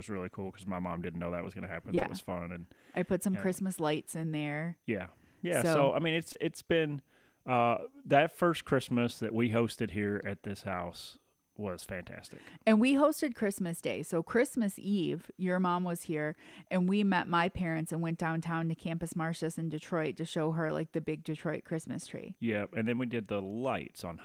was really cool cuz my mom didn't know that was going to happen. Yeah. That was fun and I put some Christmas lights in there. Yeah. Yeah, so, so I mean it's it's been uh, that first Christmas that we hosted here at this house was fantastic. And we hosted Christmas Day. So Christmas Eve, your mom was here and we met my parents and went downtown to Campus Martius in Detroit to show her like the big Detroit Christmas tree. Yeah, and then we did the lights on